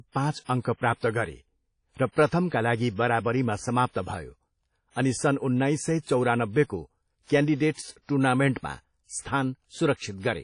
पाँच अङ्क प्राप्त गरे र प्रथमका लागि बराबरीमा समाप्त भयो अनि सन्न उन्नाइस सय चौरानब्बेको क्यान्डिडेट्स टुर्नामेन्टमा स्थान सुरक्षित गरे।